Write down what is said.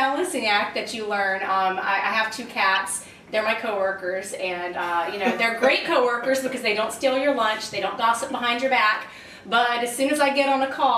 balancing act that you learn. Um, I, I have two cats they're my coworkers, and uh, you know they're great coworkers because they don't steal your lunch, they don't gossip behind your back. But as soon as I get on a